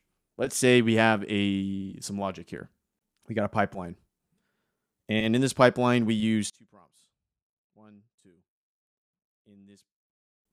Let's say we have a some logic here. We got a pipeline. And in this pipeline, we use two prompts. One, two. In this